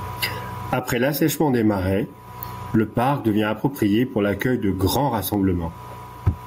Après l'assèchement des marais, le parc devient approprié pour l'accueil de grands rassemblements.